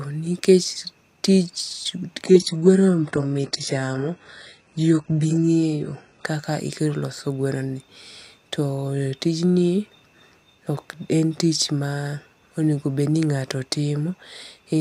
nikech tich nikech gweno to mit chamo, ji ok bi nge'yo kaka ikelo loso gwenoni, to tijni ok en tich ma onegobed ni nga'to timo